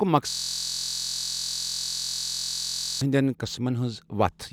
مقصد ہٕنٛدٮ۪ن قٕسمن ہنٛز وتھ